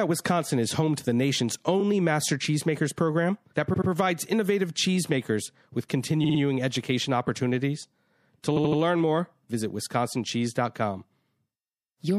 Wisconsin is home to the nation's only Master Cheesemakers program that provides innovative cheesemakers with continuing education opportunities? To learn more, visit wisconsincheese.com. You're